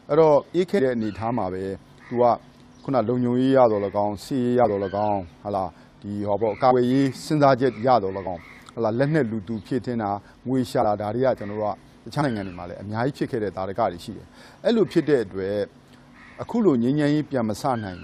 အဲ့တော့အေးခတဲ့အနေထားမှာပဲ तू ကခုနလုံညုံရေးရတော့လကောင်းစီရေးရတော့လကောင်းဟလာဒီဟောပေါ့ကာကွယ်ရေးစဉ်းစားချက်ရတော့လာင်းဟလာလက်နဲ့လူသူဖြစ်တင်တာငွေရှာတာဒါတွေကကျွန်တော်တို့ကတခြာနိုင်ငံတွေမှာလည်းအများကြီးဖြစ်ခဲ့တဲ့ဒါတွေကတွေရှိတယ်အဲ့လိုဖြစ်တဲ့အတွက်အခုလိုငြိမ်းချမ်းရေးပြန်မဆနိုင်